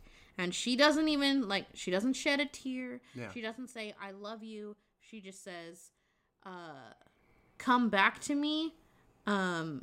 And she doesn't even, like, she doesn't shed a tear. Yeah. She doesn't say, I love you. She just says, uh, come back to me um,